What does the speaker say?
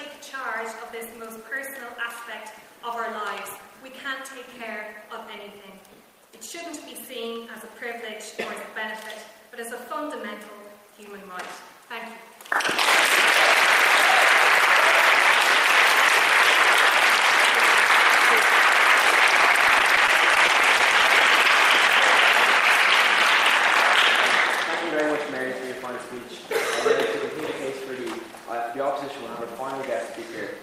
take charge of this most personal aspect of our lives, we can't take care of anything. It shouldn't be seen as a privilege or as a benefit, but as a fundamental human right. Thank you.